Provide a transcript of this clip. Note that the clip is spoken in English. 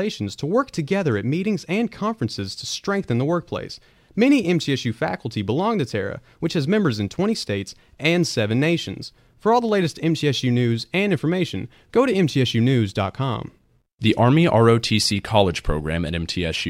relations to work together at meetings and conferences to strengthen the workplace. Many MTSU faculty belong to Terra, which has members in 20 states and 7 nations. For all the latest MTSU news and information, go to mtsunews.com. The Army ROTC College Program at MTSU